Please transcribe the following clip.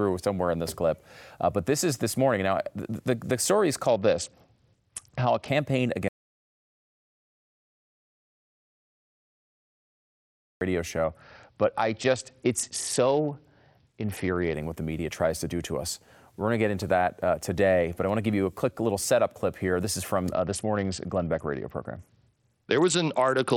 through somewhere in this clip. Uh, but this is this morning. Now the, the, the story is called this how a campaign against radio show, but I just, it's so infuriating what the media tries to do to us. We're going to get into that uh, today, but I want to give you a quick little setup clip here. This is from uh, this morning's Glenn Beck radio program. There was an article